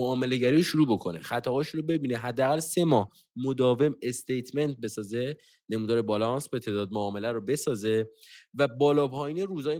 معامله گری شروع بکنه خطاهاش رو ببینه حداقل سه ماه مداوم استیتمنت بسازه نمودار بالانس به تعداد معامله رو بسازه و بالا پایین روزای